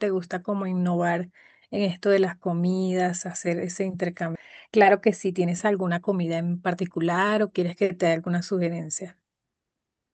te gusta como innovar en esto de las comidas, hacer ese intercambio Claro que sí, ¿tienes alguna comida en particular o quieres que te dé alguna sugerencia?